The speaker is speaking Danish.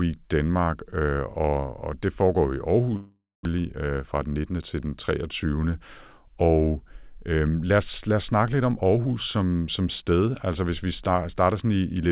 Week Danmark, øh, og, og det foregår i Aarhus selvfølgelig øh, fra den 19. til den 23. Og øh, Øhm, lad, os, lad os snakke lidt om Aarhus som, som sted. Altså hvis vi start, starter sådan i, i lidt